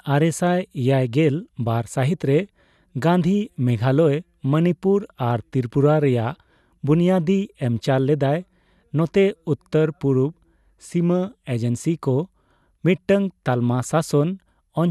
ᱜᱮᱞᱟᱨᱮᱥᱟᱭ ᱮᱭᱟᱭᱜᱮᱞ ᱵᱟᱨ ᱥᱟᱹᱦᱤᱛᱨᱮ, ᱜᱟᱱᱫᱷᱤ ᱢᱮᱜᱷᱟᱞᱚᱭ, ᱢᱚᱱᱤᱯᱩᱨ ᱟᱨ ᱛᱨᱤᱯᱩᱨᱟ ᱨᱮᱭᱟᱜ ᱵᱩᱱᱭᱟᱹᱫᱤ ᱮᱢᱪᱟᱞ ᱞᱮᱫᱟᱭ, ᱱᱚᱛᱮ ᱩᱛᱛᱚᱨᱼᱯᱩᱨᱩᱵᱽ ᱥᱤᱢᱟᱹ ᱮᱡᱮᱱᱥᱤᱠᱚ ᱢᱤᱫᱴᱟᱝ ᱛᱟᱞᱢᱟ ᱥᱟᱥᱚᱱ